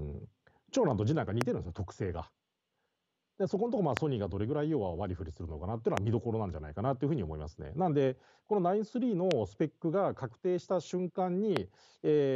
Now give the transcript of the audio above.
ん、長男と次男が似てるんですよ、特性が。でそこのとこまあソニーがどれぐらい要は割り振りするのかなっていうのは見どころなんじゃないかなというふうに思いますね。なんで、この9.3のスペックが確定した瞬間に、え